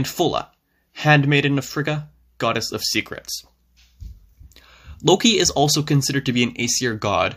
Fulla, handmaiden of Frigga, goddess of secrets. Loki is also considered to be an Aesir god,